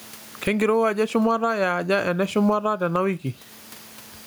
kenkirowuaj eshumataa eaja eneshumata tenawiki